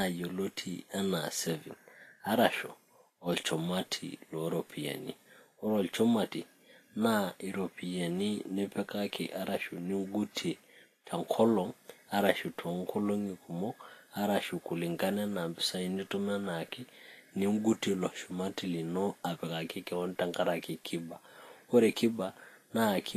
naa yioloti enaa saving arashu olchumati looropiyiani ore olchumati naa iropiyiani nipikaki arashu ningutie tenkolong arashu toonkolong'i kumok arashu kulingana anaa impisai nitum enaake ningutie ilo shumati lino apikaki kewon tenkaraki kiba ore kiba, naa